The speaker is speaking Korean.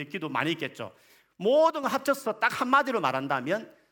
기도 많이 있겠죠. 모든 합쳐서 딱 한마디로 말한다면